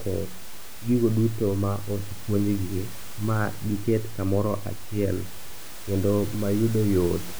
gigo duto ma osepuonjgi ma giket kamoro achiel kendo mayudo yot